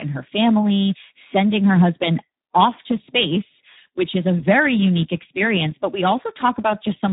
and her family, sending her husband off to space, which is a very unique experience. But we also talk about just